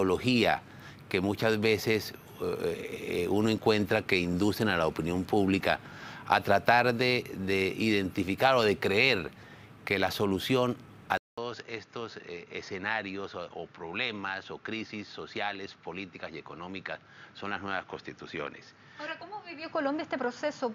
mitología que muchas veces eh, eh, uno encuentra que inducen a la opinión pública a tratar de, de identificar o de creer que la solución a todos estos eh, escenarios o, problemas o crisis sociales, políticas y económicas son las nuevas constituciones. Ahora, ¿cómo vivió Colombia este proceso?